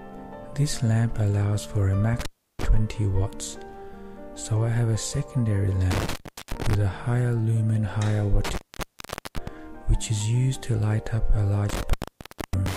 This lamp allows for a max 20 watts, so I have a secondary lamp with a higher lumen higher wattage which is used to light up a larger